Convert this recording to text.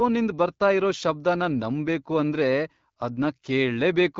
ಹೆಡ್ಫೋನ್ನಿಂದ್ ಬರ್ತಾ ಇರೋ ಶಬ್ದನ ನಂಬ್ಬೇಕು ಅಂದ್ರೆ ಅದ್ನ ಕೇಳ್ಲೇಬೇಕು!